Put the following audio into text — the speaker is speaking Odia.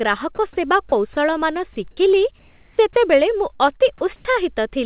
ଗ୍ରାହକ ସେବା କୌଶଳମାନ ଶିଖିଲି, ସେତେବେଳେ ମୁଁ ଅତି ଉତ୍ସାହିତ